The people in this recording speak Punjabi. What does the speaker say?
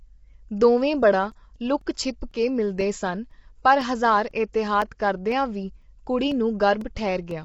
ਦੋਵੇਂ ਬੜਾ ਲੁਕ-ਛਿਪ ਕੇ ਮਿਲਦੇ ਸਨ, ਪਰ ਹਜ਼ਾਰ ਇਹਤਿਆਤ ਕਰਦੀਆਂ ਵੀ ਕੁੜੀ ਨੂੰ ਗਰਭ ਠਹਿਰ ਗਿਆ.